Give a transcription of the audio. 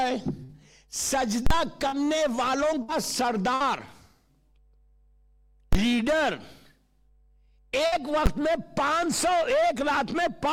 है सजदा करने वालों का सरदार लीडर एक वक्त में 500 एक रात में